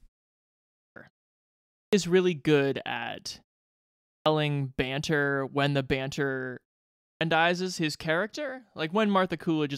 sure. is really good at selling banter when the banter aggrandizes his character. Like when Martha Coolidge is